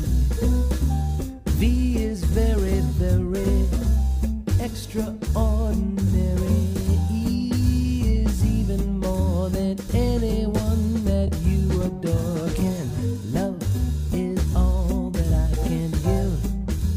V is very, very extraordinary. E is even more than anyone that you adore.